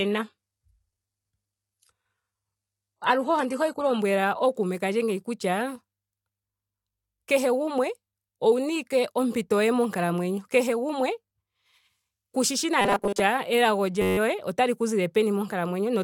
yena. Aluhe ondi hole oku lombwela ookume kandje negyi kutya kehe gumwe owuna ashike ompito yoye monkalamwenyo. kehe gumwe ku shishi naana kutya elago lyoye otali ku zile monkalamwenyo.